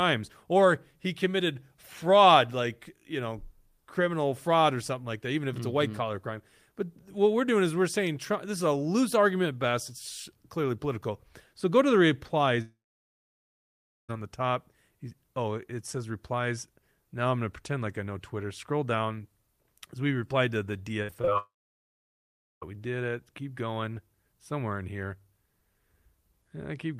crimes, or he committed fraud, like, you know, criminal fraud or something like that, even if it's mm-hmm. a white mm-hmm. collar crime. But what we're doing is we're saying Trump, this is a loose argument at best. It's clearly political. So go to the replies on the top. He's, oh, it says replies now I'm going to pretend like I know Twitter. Scroll down as we replied to the DFL. we did it. Keep going. Somewhere in here. Yeah, keep